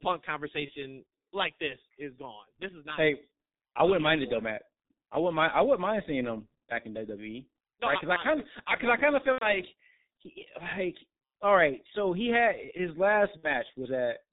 Punk conversation like this is gone. This is not. Hey, I wouldn't mind it though, Matt. I wouldn't mind. I wouldn't mind seeing him back in WWE. No, right? Because I kind of because I kind of feel like he like all right. So he had his last match was at